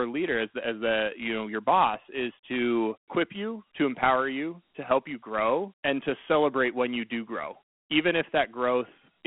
leader, as the, as the, you know, your boss is to equip you, to empower you, to help you grow, and to celebrate when you do grow. Even if that growth